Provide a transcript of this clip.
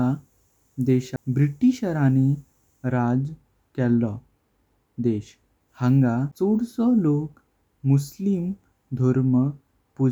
देशाक ब्रिटिशराणी राज केलो देश हांगा चोड्सो लोक मुसलमान धर्म